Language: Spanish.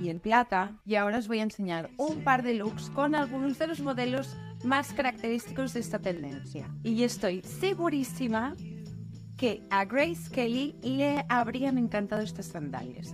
y el plata. Y ahora os voy a enseñar un par de looks con algunos de los modelos más característicos de esta tendencia. Y estoy segurísima que a Grace Kelly le habrían encantado estas sandalias.